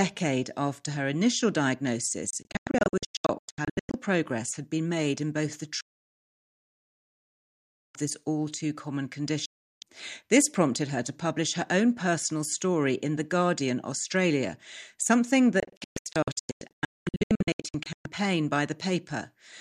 decade after her initial diagnosis, Gabrielle was shocked how little progress had been made in both the treatment this all too common condition. This prompted her to publish her own personal story in The Guardian Australia, something that kickstarted an illuminating campaign by the paper.